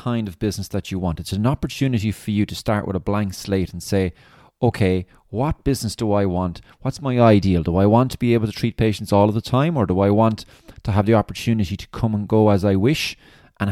kind of business that you want? It's an opportunity for you to start with a blank slate and say, okay, what business do I want? What's my ideal? Do I want to be able to treat patients all of the time, or do I want to have the opportunity to come and go as I wish and